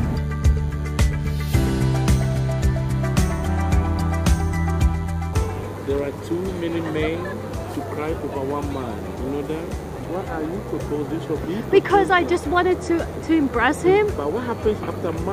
too many men to cry over one man. You know that? Why are you proposing to people? Because I just wanted to, to impress him. But what happens after